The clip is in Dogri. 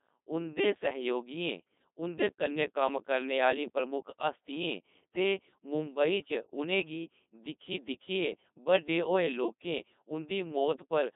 उंʼदे सैहयोगियें, उंʼदे कन्नै कम्म करने आह्‌‌‌ली प्रमुख हस्तियें ते मुंबई च उʼनें गी दिक्खी-दिक्खियै बड्डे होए लोकें उंʼदी मौत पर